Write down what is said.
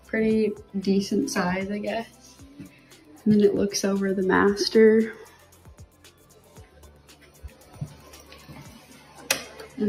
Pretty decent size, I guess. And then it looks over the master. And